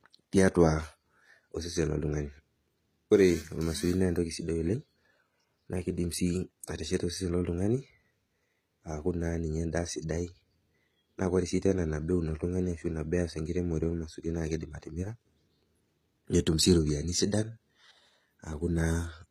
tiatua osesen loltung'ani ore olemesuri naa entoki sidai oleng, naa keidim sii atesheta osesen loltung'ani aaku naa ninye endaa sidai, naa ore sii tena nabo eun oltung'ani ashu nabo eas enkiremore olmesuri naa keidim atimira netum sii iropiani sidan aaku naa